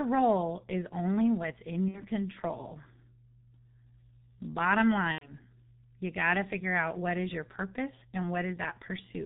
role is only what's in control. Bottom line, you got to figure out what is your purpose and what is that pursuit.